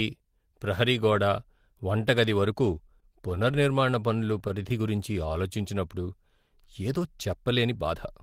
ప్రహరీ గోడ, వంటగది వరకూ పునర్నిర్మాణ పనుల పరిధి గురించి ఆలోచించినప్పుడు, ఏదో చెప్పలేని బాధ!